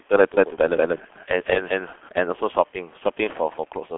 people like to go Thailand and and and also shopping shopping for for clothes